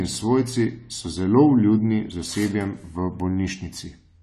in svojci so zelo vljudni z osebjem v bolnišnici.